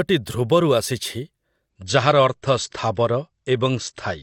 'ଧ୍ରୁବ'ରୁ ଆସିଛି, ଯାହାର ଅର୍ଥ ସ୍ଥାବର ଏବଂ ସ୍ଥାୟୀ